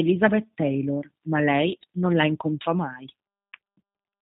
Elizabeth Taylor, ma lei non la incontrò mai.